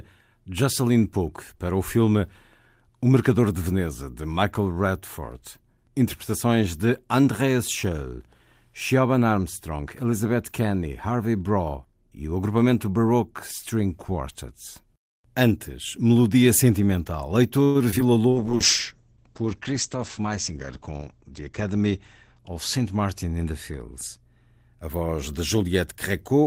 Jocelyn Pook, para o filme O Mercador de Veneza, de Michael Radford. Interpretações de Andreas Schell, Siobhan Armstrong, Elizabeth Kenny, Harvey Braw e o agrupamento Baroque String Quartet. Antes, Melodia Sentimental, leitor Vila lobos por Christoph Meisinger, com The Academy of St. Martin in the Fields a voz de Juliette Greco